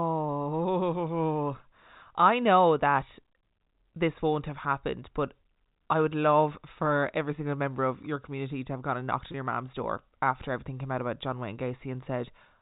Oh, I know that this won't have happened, but I would love for every single member of your community to have gone and knocked your mom's door after everything came out about John Wayne Gacy and said,